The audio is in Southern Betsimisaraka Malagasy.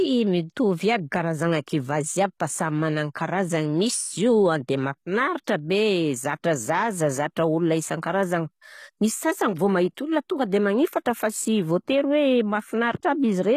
mitovy aby karazagna kivà ziaby fa samy gny karazany, misy zio de mahafinaritra be, zatra zaza, zatra olo isan-karazagny fa misy sasany vô mahita olona tonga de magnifatra fa sy voatery hoe mahafinaritra aby izy